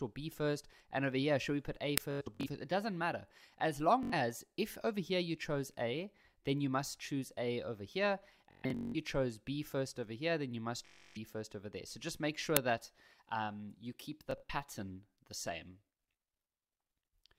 or B first? And over here, should we put A first or B first? It doesn't matter. As long as, if over here you chose A, then you must choose A over here. And then if you chose B first over here, then you must B first over there. So just make sure that um, you keep the pattern the same.